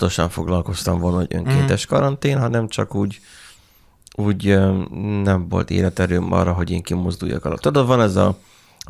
tudatosan foglalkoztam volna, hogy önkéntes mm. karantén, hanem csak úgy úgy nem volt életerőm arra, hogy én kimozduljak alatt. Tudod, van ez a,